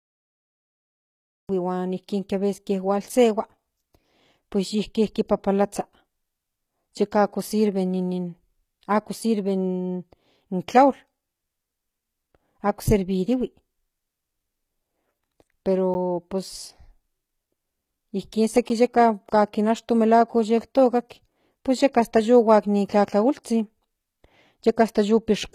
kiahui huan ijkin ke aveces ki hulsehua pus ijki papalazhua yeka ako sierve in nin ako sirve un tlaol ako servirihui pero pues ako ijkin seki yeka ka kin ashato melahuak kinentoka pues yeka hsta yuhuak ni tlatlaolzhin yeka hasta yu pishkato